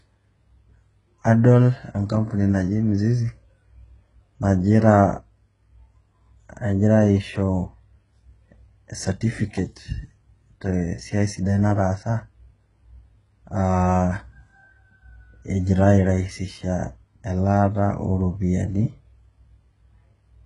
Adol enkapuni naji mzizi najira aisho certificate te siai sidai nataasa ejira airaisisha elaata o ropiani